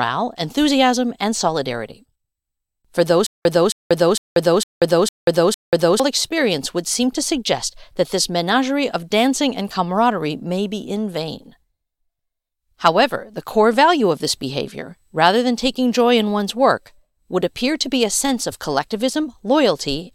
morale, enthusiasm, and solidarity. For those experience would seem to suggest that this menagerie of dancing and camaraderie may be in vain. However, the core value of this behavior, rather than taking joy in one's work, would appear to be a sense of collectivism, loyalty,